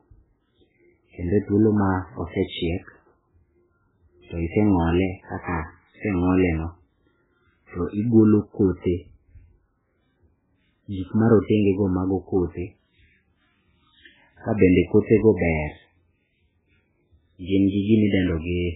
kendo e thuolo maosechiek tosieng'ole kaka oseng'oleno to igolo kothe gikma rotengego mago kothe. Kabende kothego ber, gin gi gima idendo gi